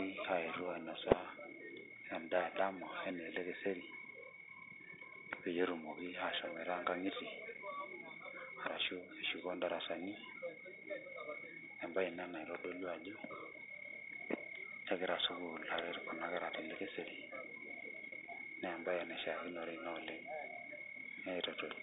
aetu ainasa endaa edama enaa ele keseri peyie etumoki aashomoita nkang'itie arashu eshuko ndarasani embaye ina naitodolu ajo kegira sukuul aret kuna kera tele keseri naa embaye naishiakinore ina oleng' ereteto.